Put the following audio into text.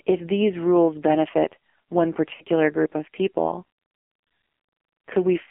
If these rules benefit one particular group of people, could we